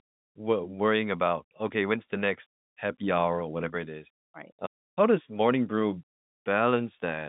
worrying about okay, when's the next happy hour or whatever it is. Right. Uh, how does Morning Brew balance that